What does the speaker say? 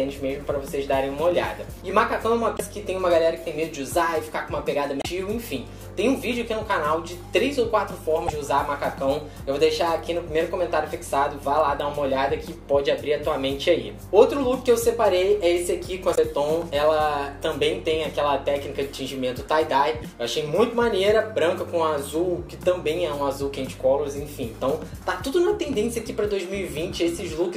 tênis mesmo para vocês darem uma olhada. E macacão é uma peça que tem uma galera que tem medo de usar e ficar com uma pegada meio infantil, enfim. Tem um vídeo aqui no canal de três ou quatro formas de usar macacão. Eu vou deixar aqui no primeiro comentário fixado, vá lá dar uma olhada que pode abrir a tua mente aí. Outro look que eu separei é esse aqui com essa moletom. Ela também tem aquela técnica de tingimento tie-dye. Eu achei muito maneira, branca com azul, que também é um azul Candy Colors, enfim. Então tá tudo na tendência aqui para 2020. Esses looks